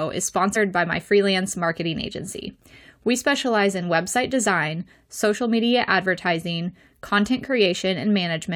is sponsored by my freelance marketing agency. We specialize in website design, social media advertising, content creation and management,